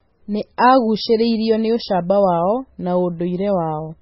Nĩ aagucĩrĩirio nĩ ũcamba wao na ũndũire wao.